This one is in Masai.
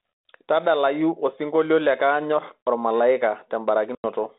tadalayu osingolio le kaanyor ormalaika tembarakinoto